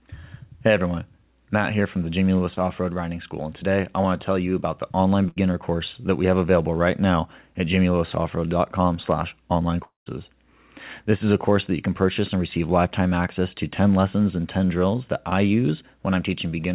Hey everyone, Matt here from the Jimmy Lewis Off Road Riding School, and today I want to tell you about the online beginner course that we have available right now at jimmylewisoffroad.com/slash online courses. This is a course that you can purchase and receive lifetime access to 10 lessons and 10 drills that I use when I'm teaching beginner